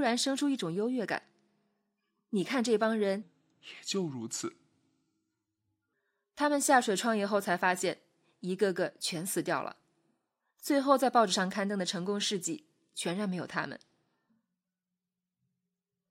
然生出一种优越感。你看这帮人也就如此。他们下水创业后才发现，一个个全死掉了。最后在报纸上刊登的成功事迹，全然没有他们。